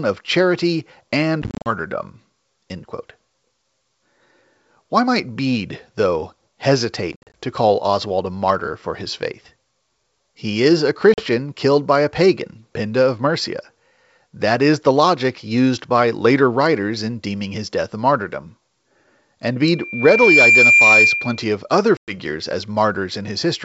of charity and martyrdom. Why might Bede, though, hesitate to call Oswald a martyr for his faith? He is a Christian killed by a pagan, Penda of Mercia. That is the logic used by later writers in deeming his death a martyrdom. And Bede readily identifies plenty of other figures as martyrs in his